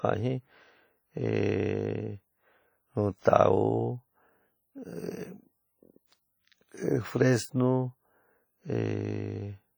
ka'an jɨn nutá'u, frésnu,